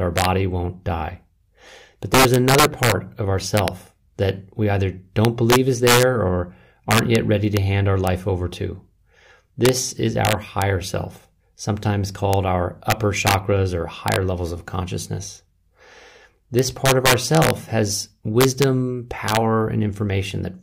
our body won't die. But there is another part of ourself that we either don't believe is there or aren't yet ready to hand our life over to. This is our higher self, sometimes called our upper chakras or higher levels of consciousness. This part of ourself has wisdom, power, and information that